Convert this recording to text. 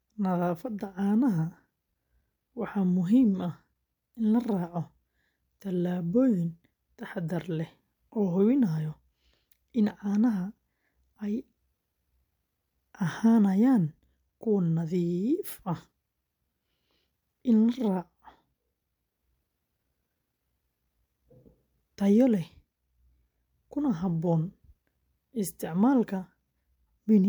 nadaafadda caanaha, waxaa muhiim ah in la raaco tallaabooyin taxadar leh oo hubinaya in caanaha ay ahaanayaan kuwo nadiif ah, tayo leh, kuna habboon isticmaalka